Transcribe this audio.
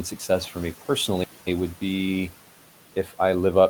success for me personally would be if I live up